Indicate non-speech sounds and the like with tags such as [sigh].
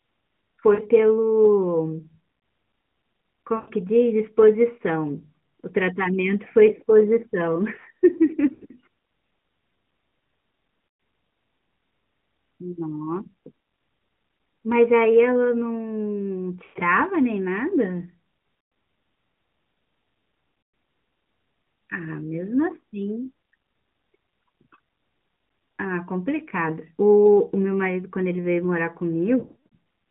Foi pelo, como que diz? Exposição. O tratamento foi exposição. [laughs] Nossa. Mas aí ela não tirava nem nada? Ah, mesmo assim. Ah, complicado. O, o meu marido, quando ele veio morar comigo,